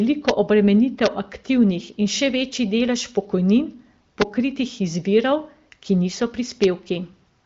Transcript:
veliko obremenitev aktivnih in še večji delež pokojnin, pokritih iz virov, ki niso prispevki.